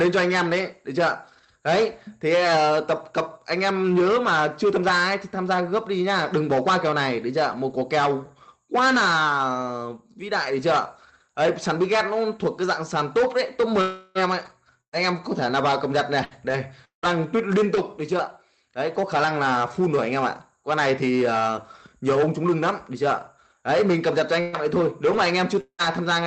lên cho anh em đấy được chưa đấy thì uh, tập cập anh em nhớ mà chưa tham gia ấy, thì tham gia gấp đi nha đừng bỏ qua kèo này đấy chưa một cổ kèo quá là vĩ đại đấy chưa ấy sàn Bitget nó thuộc cái dạng sàn top đấy top 10 em ạ anh em có thể là vào cập nhật này đây nó đang tuyết liên tục được chưa đấy có khả năng là full rồi anh em ạ con này thì uh, nhiều ông trúng lưng lắm được chưa đấy mình cập nhật cho anh em vậy thôi nếu mà anh em chưa gia tham gia ngay